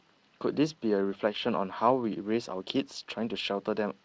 could this be a reflection on how we raise our kids trying to shelter them